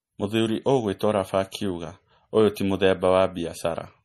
Mũthuri ũgũĩtwo Raba akiuga: " ũyũ ti mũthemba wa biacara.